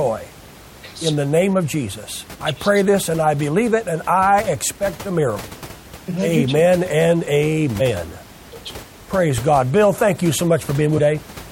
joy. Yes. In the name of Jesus. I pray this and I believe it and I expect a miracle. Amen and amen. Praise God. Bill, thank you so much for being with today.